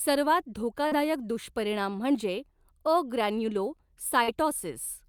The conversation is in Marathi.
सर्वात धोकादायक दुष्परिणाम म्हणजे अग्रॅन्युलोसायटॉसिस